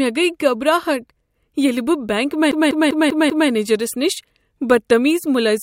گٔیۍ گبراہٹ ییٚلہ بہٕ بینٛک منیجرس نش بدتمیز ملٲزمس